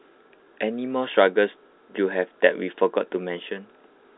any more struggles you have that we forgot to mention